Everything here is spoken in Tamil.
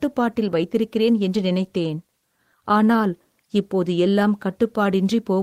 கட்டுப்பாட்டில் வைத்திருக்கிறேன் என்று நினைத்தேன், ஆனால் இப்போது எல்லாம் கட்டுப்பாடின்றிப்